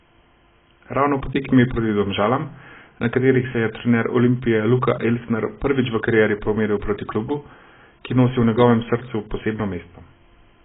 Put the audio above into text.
Ravno po tekmi proti Domžalam, na kateri se je trener Olimpije Luka Elsner prvič v karieri pomeril proti klubu, ki nosi v njegovem srcu posebno mesto.